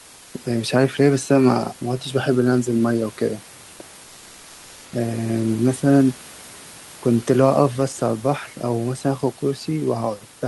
آه، مش عارف ليه بس انا ما, ما كنتش بحب ان انزل الميه وكده آه، مثلا كنت لو اقف بس على البحر او مثلا اخد كرسي واقعد